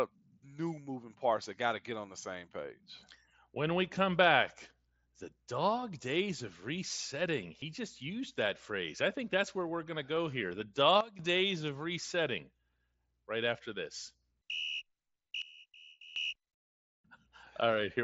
of new moving parts that got to get on the same page. When we come back, the dog days of resetting. He just used that phrase. I think that's where we're going to go here. The dog days of resetting right after this. All right, here